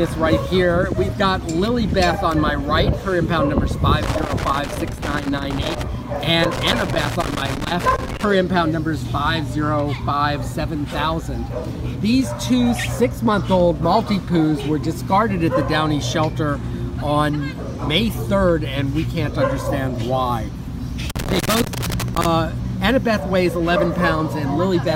right here. We've got Lilly Beth on my right. Her impound number is 5056998. And Anna Beth on my left. Her impound number is 5057000. These two six-month-old Maltipoos were discarded at the Downey shelter on May 3rd, and we can't understand why. They both uh, Anna Beth weighs 11 pounds and Lilly Beth